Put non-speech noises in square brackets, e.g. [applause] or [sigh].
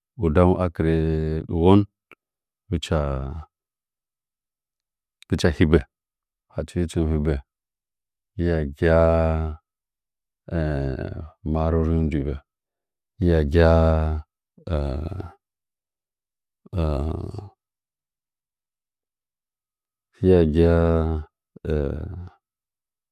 wa kɨrɚ dɨ won hɨcha hɨbya achim chim hɨbya hɨya hɨjaa [hesitation] marororɚung hɨya hɨjaa